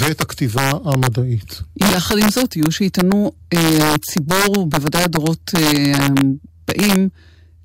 ואת הכתיבה המדעית. יחד עם זאת, יהיו שיטענו, אה, הציבור, בוודאי הדורות אה, הבאים, אה,